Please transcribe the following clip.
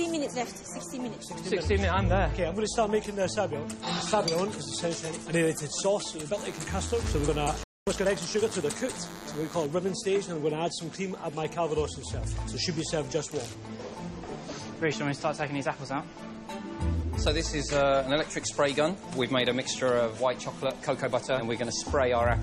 minutes left. 16 minutes. 16, minutes. I'm there. Okay, I'm going to start making the sabayon. Sabayon is essentially an aerated sauce, a bit like a custard. So we're going to whisk our eggs and sugar to the are cooked. So we call ribbon stage, and we're going to add some cream, add my calvados and serve. So it should be served just warm. Very sure we start taking these apples out. So this is uh, an electric spray gun. We've made a mixture of white chocolate, cocoa butter, and we're going to spray our